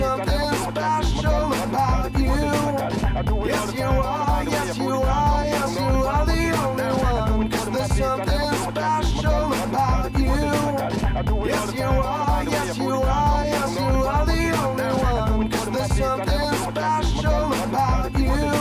something special about you. Yes, you are, yes, you are, yes, you are the only one. Cause there's something special about you. Yes, you are, yes, you are, yes, you are the only one. Cause there's something special about